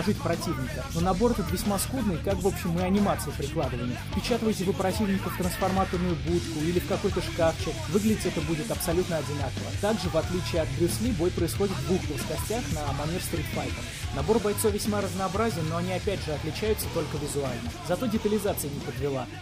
противника противника, но набор этот весьма скудный, как в общем и анимации прикладывания. Печатываете вы противника в трансформаторную будку или в какой-то шкафчик, выглядеть это будет абсолютно одинаково. Также, в отличие от Брюсли, бой происходит в двух плоскостях на манер стритфайтов. Набор бойцов весьма разнообразен, но они опять же отличаются только визуально. Зато детализация не подвела.